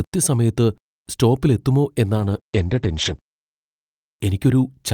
കൃത്യസമയത്ത് സ്റ്റോപ്പിൽ എത്തുമോ എന്നാണ് എന്റെ ടെൻഷൻ എനിക്ക് ഒരു